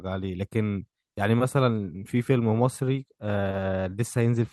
عليه لكن يعني مثلا في فيلم مصري آه لسه هينزل في